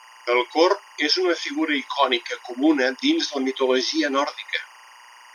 El corb és una figura icònica comuna dins la mitologia nòrdica.